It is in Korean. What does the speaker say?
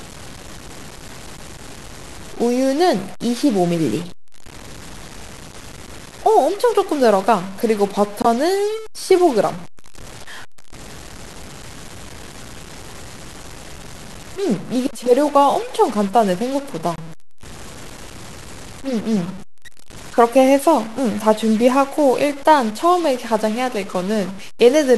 우유는 25ml. 어, 엄청 조금 들어가. 그리고 버터는 15g. 음, 이게 재료가 엄청 간단해, 생각보다. 응 응 그렇게 해서, 응 다 준비하고, 일단 처음에 가장 해야 될 거는, 얘네들